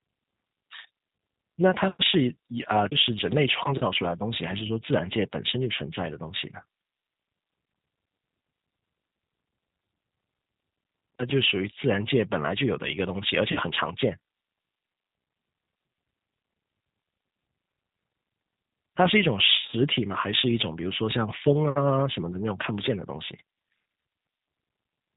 那它是以啊、就是人类创造出来的东西，还是说自然界本身就存在的东西呢？那就属于自然界本来就有的一个东西，而且很常见。它是一种实体吗？还是一种比如说像风啊什么的那种看不见的东西？